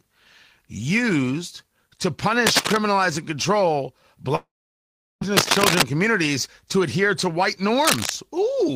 used to punish, criminalize, and control black, indigenous children and communities to adhere to white norms. Ooh,